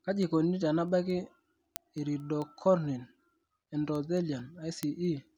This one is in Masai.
Kaji eikoni tenebaki iridocorneal endothelian (ICE)